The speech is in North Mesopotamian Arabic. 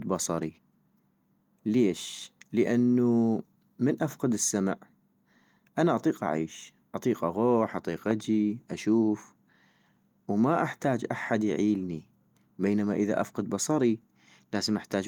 بصري ليش؟ -لانو من افقد السمع انا اطيق اعيش ، اطيق اغوح اطيق اجي اشوف وما احتاج احد يعيلني، بينما اذا افقد بصري، لازم احتاج